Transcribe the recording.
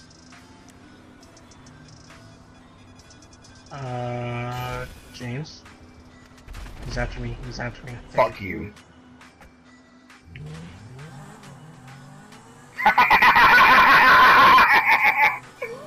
Uh, James? He's after me. He's after me. Fuck you.